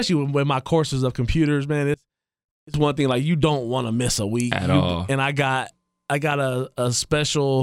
with, with, my courses of computers, man, it's it's one thing like you don't want to miss a week at you, all. And I got I got a a special,